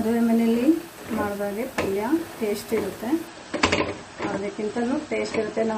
ಮದುವೆ ಮನೆಯಲ್ಲಿ ಮಾಡಿದಾಗೆ ಪಲ್ಯ ಟೇಸ್ಟ್ ಇರುತ್ತೆ ಅದಕ್ಕಿಂತಲೂ ಟೇಸ್ಟ್ ಇರುತ್ತೆ ನಾವು